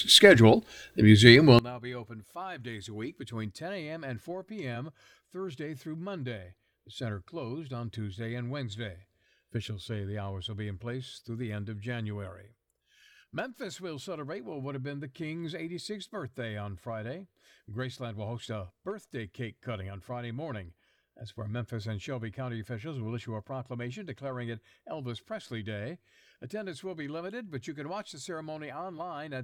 schedule. The museum will now be open five days a week between 10 a.m. and 4 p.m., Thursday through Monday. The center closed on Tuesday and Wednesday. Officials say the hours will be in place through the end of January. Memphis will celebrate what would have been the King's 86th birthday on Friday. Graceland will host a birthday cake cutting on Friday morning. As for Memphis and Shelby County officials will issue a proclamation declaring it Elvis Presley Day. Attendance will be limited, but you can watch the ceremony online at